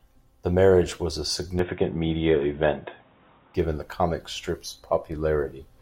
The marriage was a significant media event, given the comic strip's popularity.